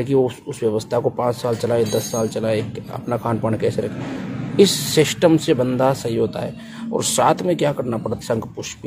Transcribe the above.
है कि वो उस, उस व्यवस्था को पाँच साल चलाए दस साल चलाए अपना खान पान कैसे रखे इस सिस्टम से बंदा सही होता है और साथ में क्या करना पड़ता शंख पुष्पी